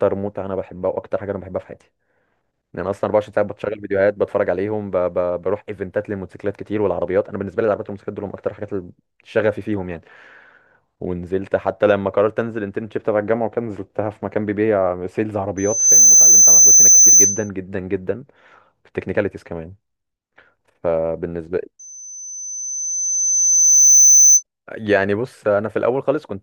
متعه انا بحبها واكتر حاجه انا بحبها في حياتي لان انا اصلا 24 ساعه بتشغل فيديوهات بتفرج عليهم ب... ب... بروح ايفنتات للموتوسيكلات كتير والعربيات انا بالنسبه لي العربيات والموتوسيكلات دول هم اكتر حاجات اللي شغفي فيهم يعني ونزلت حتى لما قررت انزل انترنشيب تبع الجامعه وكان نزلتها في مكان بيبيع سيلز عربيات فاهم وتعلمت عن العربيات هناك كتير جدا جدا جدا في التكنيكاليتيز كمان فبالنسبه يعني بص انا في الاول خالص كنت